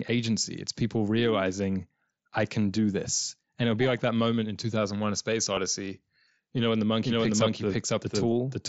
agency. It's people realizing I can do this. And it'll be like that moment in 2001 A Space Odyssey, you know, when the monkey picks up the the tool,